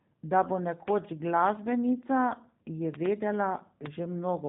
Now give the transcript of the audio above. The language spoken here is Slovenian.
Da bo nekoč glasbenica, je vedela že mnogo